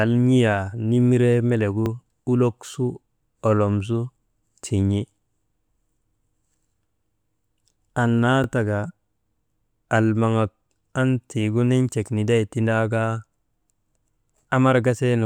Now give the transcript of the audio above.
tal n̰iyaa nimiree melegu ulok su olom su tin̰i. Annaa taka almaŋak an tiigu nin̰tee niday tindaakaa, amarkasii